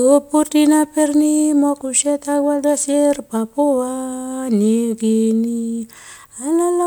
purtina perni mo kusieta gua tua sier papua new guinea alolong